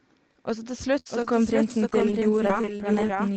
Og så til slutt så kom prinsen til jorda, planeten